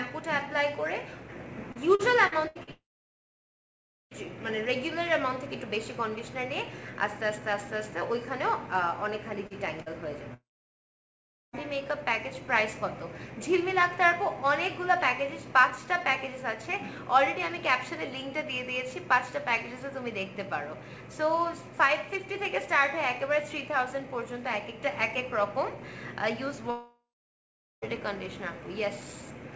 শ্যাম্পুটা অ্যাপ্লাই করে usual amount থেকে মানে রেগুলার অ্যামাউন্ট থেকে একটু বেশি কন্ডিশনার নিয়ে আস্তে আস্তে আস্তে আস্তে ওইখানেও অনেকখানি ডিট্যাঙ্গেল হয়ে যাবে মেকআপ প্যাকেজ প্রাইস কত ঝিলমিল আক্তার আপু অনেকগুলো প্যাকেজেস পাঁচটা প্যাকেজেস আছে অলরেডি আমি ক্যাপশনে লিঙ্কটা দিয়ে দিয়েছি পাঁচটা প্যাকেজেসে তুমি দেখতে পারো সো ফাইভ ফিফটি থেকে স্টার্ট হয় একেবারে থ্রি থাউজেন্ড পর্যন্ত এক একটা এক এক রকম ইউজ কনসেন্ট্রেটেড কন্ডিশনার আপু ইয়েস